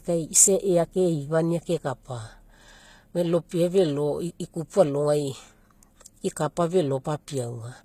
ganinagai kai isa eake eifania kekapa. gome lopia velo, ikupu alogai ikapa velo papiauga.